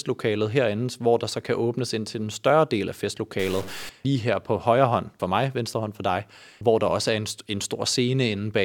festlokalet herinde, hvor der så kan åbnes ind til den større del af festlokalet, lige her på højre hånd for mig, venstre hånd for dig, hvor der også er en, en stor scene inde